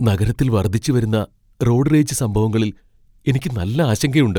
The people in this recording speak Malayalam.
നഗരത്തിൽ വർദ്ധിച്ചുവരുന്ന റോഡ് റേജ് സംഭവങ്ങളിൽ എനിക്ക് നല്ല ആശങ്കയുണ്ട്